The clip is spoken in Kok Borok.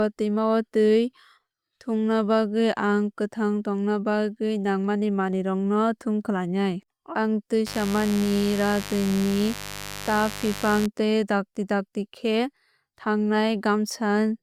twimao twi thwngna bagwi ang kwthang tongna bagwi nangmani manwirokno thum khlainai. Ang twisamani rí twini tẃiphang tei dakti dakti khe thángnai gamcha